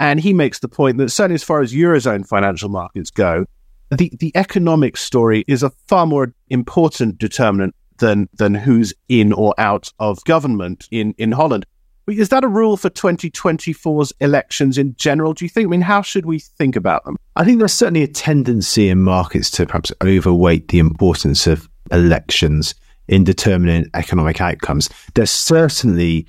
And he makes the point that, certainly as far as Eurozone financial markets go, the, the economic story is a far more important determinant than, than who's in or out of government in, in Holland. Is that a rule for 2024's elections in general, do you think? I mean, how should we think about them? I think there's certainly a tendency in markets to perhaps overweight the importance of elections in determining economic outcomes. There's certainly